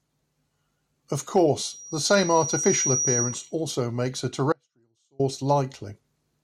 Of course, the same artificial appearance also makes a terrestrial source likely.